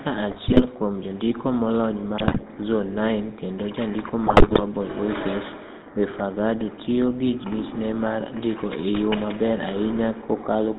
achiel kuom jondiko molony mar Zone9 kendo jandiko mar Global Voices, Befeqadu tiyo gi michne mar ndiko e yo maber ahinya kokalo